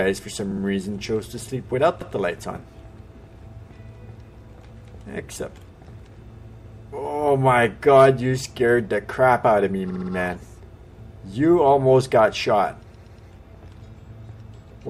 guys, for some reason, chose to sleep without the lights on. Except Oh my god, you scared the crap out of me, man. You almost got shot.